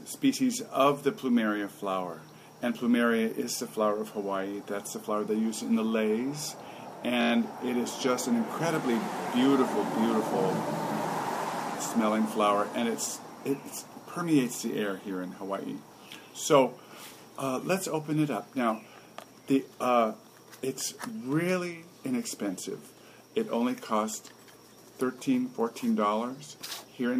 species of the plumeria flower, and plumeria is the flower of Hawaii. That's the flower they use in the leis, and it is just an incredibly beautiful, beautiful smelling flower, and it's it permeates the air here in Hawaii. So uh, let's open it up now. The uh, it's really inexpensive. It only costs $13, $14 here in